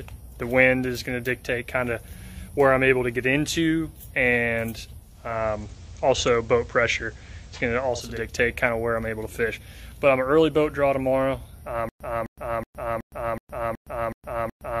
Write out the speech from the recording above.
The wind is going to dictate kind of where I'm able to get into and um, also boat pressure. It's going to also dictate kind of where I'm able to fish. But I'm an early boat draw tomorrow. I'm